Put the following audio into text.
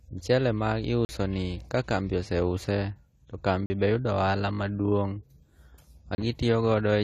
Michele ma iuso ni ka kambi ose use to kambi be yudo ohala maduong' ma gitiyogodo e